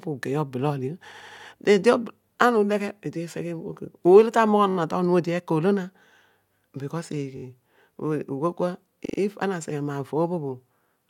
lava if ana aseghe ma avo obho